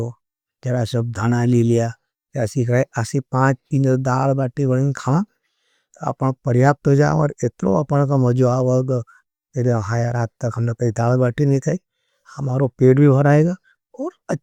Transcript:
तरा सब धाना लिलिया, अशि पाँच चीज़न दाल बाती का खामांगा तो अपनें परियाबत हो जाएँ। और इतलों अपनें का मज़वावाग, इतलों हाया राथ तक हमनें दाल बाती नहीं खाई, हमारों पेड़ भी भराईगा और